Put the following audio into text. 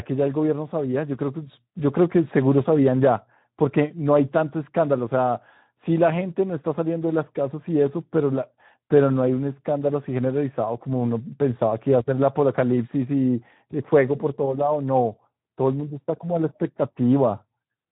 que ya el gobierno sabía? Yo creo que, yo creo que seguro sabían ya, porque no hay tanto escándalo. O sea, sí la gente no está saliendo de las casas y eso, pero, la, pero no hay un escándalo así generalizado como uno pensaba que iba a ser el apocalipsis y el fuego por todo lado. No, todo el mundo está como a la expectativa.